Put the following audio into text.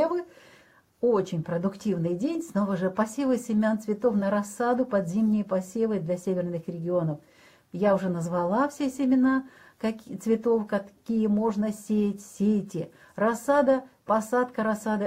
Очень продуктивный день. Снова же посевы семян цветов на рассаду под зимние посевы для северных регионов. Я уже назвала все семена какие, цветов, какие можно сеять. Сейте. Рассада, посадка рассады